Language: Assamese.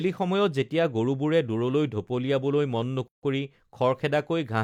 সময়ত যেতিয়া গৰুবোৰে দূৰলৈ ঢপলিয়াবলৈ মন নকৰি খৰখেদাকৈ